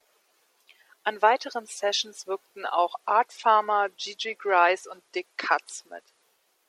An weiteren Sessions wirkten auch Art Farmer, Gigi Gryce und Dick Katz mit.